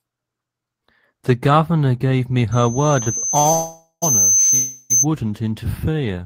The Governor gave me her word of honor she wouldn't interfere.